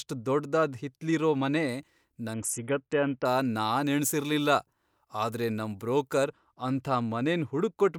ದೊಡ್ದಾದ್ ಹಿತ್ಲಿರೋ ಮನೆ ನಂಗ್ ಸಿಗತ್ತೆ ಅಂತ ನಾನ್ ಎಣ್ಸಿರ್ಲಿಲ್ಲ, ಆದ್ರೆ ನಮ್ ಬ್ರೋಕರ್ ಅಂಥ ಮನೆನ್ ಹುಡುಕ್ಕೊಟ್ಬಿಟ್ರು